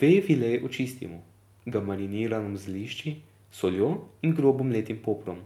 Goveji file očistimo, ga mariniramo z zelišči, soljo in grobo mletim poprom.